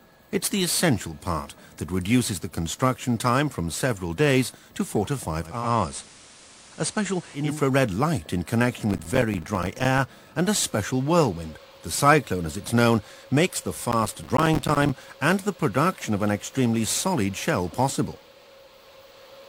It's the essential part that reduces the construction time from several days to four to five hours. A special infrared light in connection with very dry air and a special whirlwind, the cyclone as it's known, makes the fast drying time and the production of an extremely solid shell possible.